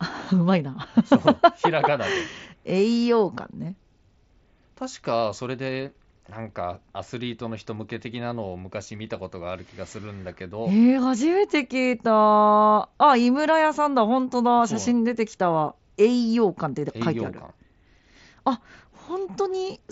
うまいなそうひらがなで 栄養感ね確かそれでなんかアスリートの人向け的なのを昔見たことがある気がするんだけどえー、初めて聞いたあ井村屋さんだ本当だ写真出てきたわ栄養感って書いてあるあ本当に